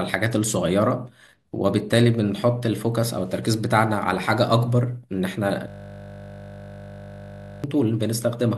الحاجات الصغيرة وبالتالي بنحط الفوكس او التركيز بتاعنا على حاجة اكبر ان احنا طول بنستخدمها